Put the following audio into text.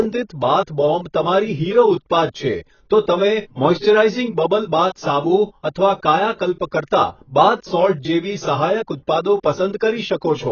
સુગંધિત bath bomb તમારી hero ઉત્પાદ છે, તો તમે મૉઇસ્ચરાઈઝિંગ બબલ બાથ સાબુ અથવા કાયાકલ્પ કરતા બાથ સૉલ્ટ જેવી સહાયક ઉત્પાદો પસંદ કરી શકો છો.